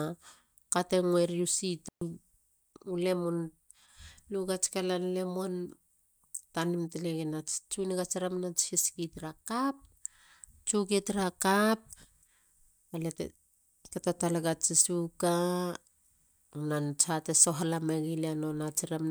u lemon. lu gats kalan lemon. tsu negats ramun ats hiski tra kap. tsugi tra kap balia te kato taleiega tsi suka nats ha te sohala megilia ats ramun